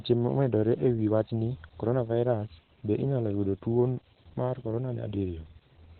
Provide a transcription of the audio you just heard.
Weche momedore e wi wachni: Coronavirus: Be inyalo yudo tuwo mar corona nyadiriyo?